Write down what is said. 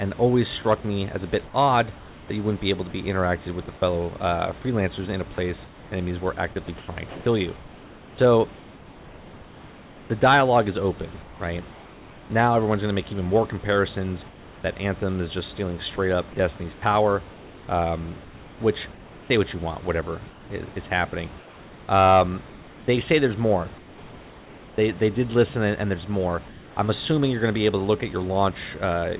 and always struck me as a bit odd that you wouldn't be able to be interacted with the fellow uh, freelancers in a place enemies were actively trying to kill you. So the dialogue is open, right? Now everyone's going to make even more comparisons that Anthem is just stealing straight up Destiny's Tower, um, which say what you want, whatever is, is happening. Um, they say there's more they they did listen, and, there's more. I'm assuming you're going to be able to look at your launch, uh,